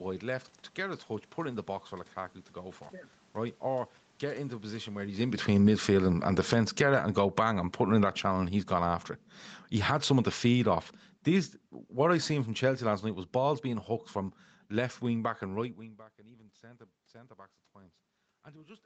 wide left, to get a touch, put in the box for Lukaku to go for, yeah. right? Or get into a position where he's in between midfield and, and defence, get it and go bang, I'm putting in that channel and he's gone after it. He had someone to feed off. These, what I seen from Chelsea last night was balls being hooked from left wing back and right wing back and even centre, centre backs at times. And they were just aimed